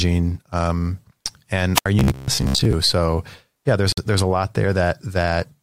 challenging, um, and are unique blessings too. So yeah, there's there's a lot there that that